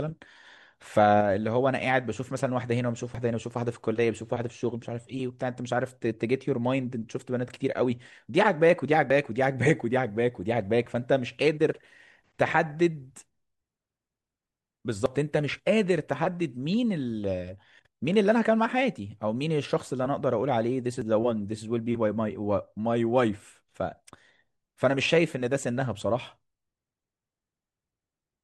فاللي هو انا قاعد بشوف مثلا واحده هنا وبشوف واحده هنا وبشوف واحده في الكليه بشوف واحده في الشغل مش عارف ايه وبتاع انت مش عارف تجيت يور مايند انت شفت بنات كتير قوي دي عاجباك ودي عاجباك ودي عاجباك ودي عاجباك ودي عاجباك فانت مش قادر تحدد بالظبط انت مش قادر تحدد مين ال مين اللي انا هكمل مع حياتي او مين الشخص اللي انا اقدر اقول عليه this is the one this will be my my, my wife ف... فانا مش شايف ان ده سنها بصراحة